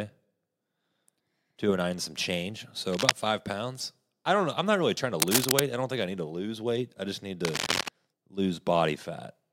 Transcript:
Two oh nine some change, so about five pounds. I don't know. I'm not really trying to lose weight. I don't think I need to lose weight. I just need to lose body fat.